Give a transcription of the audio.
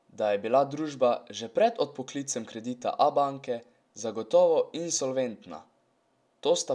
da je bila družba že pred odpoklicem kredita Abanke zagotovo insolventna: "To sta